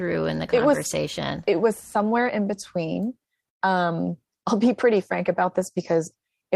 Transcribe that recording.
through in the conversation it was, it was somewhere in between um, i'll be pretty frank about this because